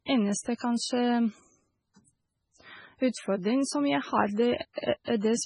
eneste, kanskje, utfordring som jeg har, det er det